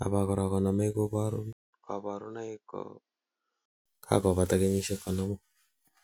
abakora konomei kaborunoik kokakobata kenyisiek konomu